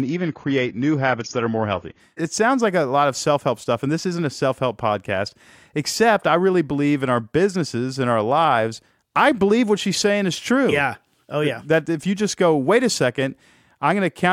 even create new habits that are more healthy. It sounds like a lot of self help stuff, and this isn't a self help podcast, except I really believe in our businesses and our lives I believe what she's saying is true. Yeah. Oh yeah. That, if you just go, wait a second, I'm going to count